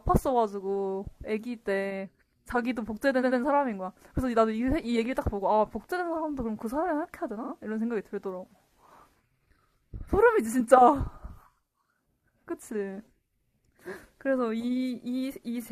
아팠어가지고 아기 때 자기도 복제된 사람인 거야 그래서 나도 이, 세- 이 얘기를 딱 보고 아 복제된 사람도 그럼 그 사람이랑 이렇게 해야 되나 이런 생각이 들더라고 소름이지 진짜 그치 그래서 이 이 이